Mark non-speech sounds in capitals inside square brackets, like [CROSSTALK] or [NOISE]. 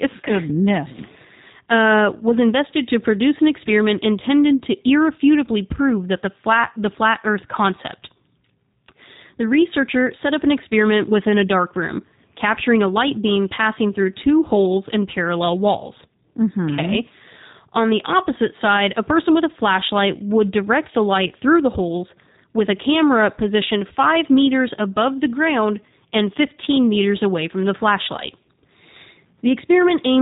Goodness. [LAUGHS] Uh, was invested to produce an experiment intended to irrefutably prove that the flat the flat Earth concept. The researcher set up an experiment within a dark room, capturing a light beam passing through two holes in parallel walls. Mm-hmm. Okay, on the opposite side, a person with a flashlight would direct the light through the holes with a camera positioned 5 meters above the ground and 15 meters away from the flashlight. The experiment aimed